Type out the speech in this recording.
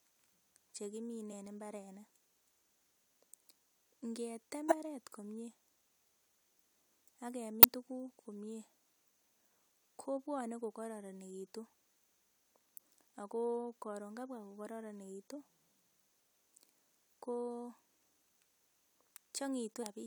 che kimine en mbarenik, ngetem mbaret komie ak kemin tuguk komie kobwone ko kororonegitu ago koron kabwa ko kororornegitu ko chang'etu rabishek